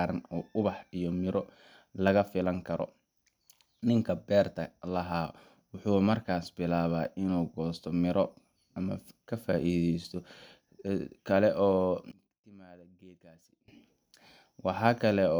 oo ubax iyo midho laga filan karo. Ninka beerta lahaa wuxuu markaas bilaabaa inuu ka goosto miro ama ka faa’iidesto kale oo ka timaadda geedahaas. Waxa kale